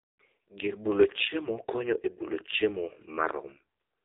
Gir bulo chiemo konyo e bulo chiemo marom